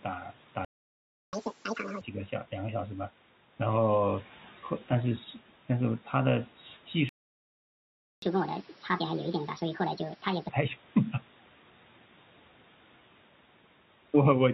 打打一次，打一场，然后几个小两个小时吧。然后后，但是是，但是他的技术跟我的差别还有一点点大，所以后来就他也不太想 我，我